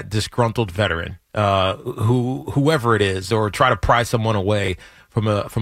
that disgruntled veteran, uh, who whoever it is, or try to pry someone away from a from